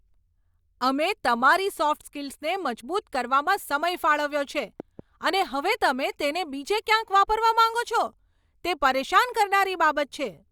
અમે તમારી સોફ્ટ સ્કિલ્સને મજબૂત કરવામાં સમય ફાળવ્યો છે, અને હવે તમે તેને બીજે ક્યાંય વાપરવા માંગો છો? તે પરેશાન કરનારી બાબત છે.